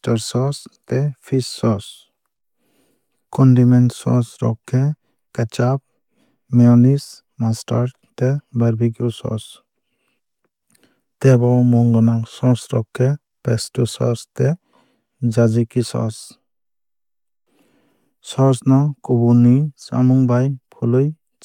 sauce tei fish sauce. Condiment sauce rok khe ketchup mayonnaise mustard tei barbecue sauce. Tebo mung gwnang souce ro khe pesto souce tei tzatziki souce. Souce no kubun ni chamung bai fului